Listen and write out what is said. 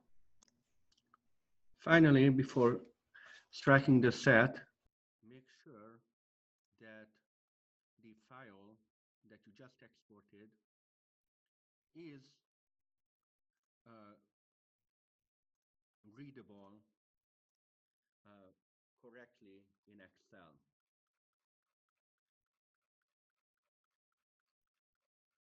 Finally, before striking the set, make sure that the file that you just exported is uh, readable uh, correctly in Excel.